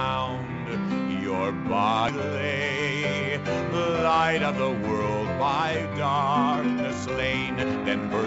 ground your body lay, light of the world by darkness